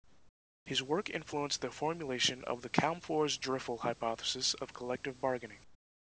His work influenced the formulation of the Calmfors-Driffill hypothesis of collective bargaining.